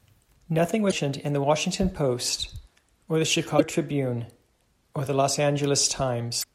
Nothing was mentioned in the Washington Post...or the Chicago Tribune...or the Los Angeles Times.